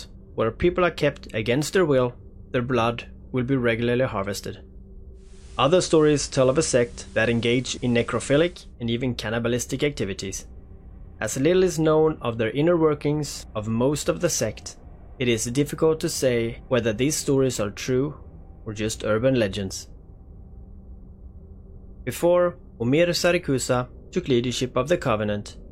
where people are kept against their will, their blood will be regularly harvested. Other stories tell of a sect that engage in necrophilic and even cannibalistic activities. As little is known of their inner workings of most of the sect, it is difficult to say whether these stories are true or just urban legends. Before, Omir Sarikusa took leadership of the Covenant,